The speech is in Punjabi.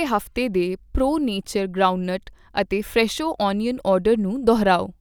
ਹਫ਼ਤੇ ਦੇ ਪ੍ਰੋ ਨੇਚਰ ਗਰਾਉਂਡਨਟ ਅਤੇ ਫਰੈਸ਼ੋ ਅਨੀਅਨ ਆਰਡਰ ਨੂੰ ਦੁਹਰਾਓ